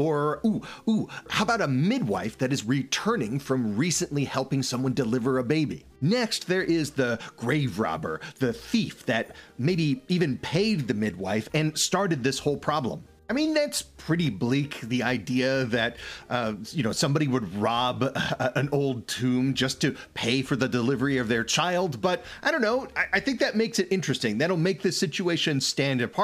or ooh, ooh, how about a midwife that is returning from recently helping someone deliver a baby? Next, there is the grave robber, the thief that maybe even paid the midwife and started this whole problem. I mean, that's pretty bleak. The idea that uh, you know somebody would rob a, an old tomb just to pay for the delivery of their child, but I don't know. I, I think that makes it interesting. That'll make this situation stand apart,